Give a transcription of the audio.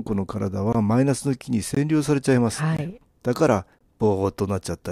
子の体はマイナスの気に占領されちゃいますね、はい、だからぼーっとなっちゃった